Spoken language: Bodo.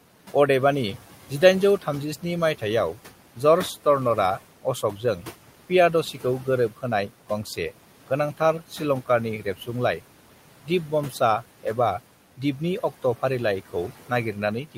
"अदेबानि, 1837 मायथाइयाव, जर्ज टर्नरआ अशकजों पियादसीखौ गोरोब होनाय गांसे गोनांथार श्रीलंकानि रेबसुंलाइ (दीपवमसा, एबा 'डिपनि अक्ट' फारिलाइ') खौ नागिरनानै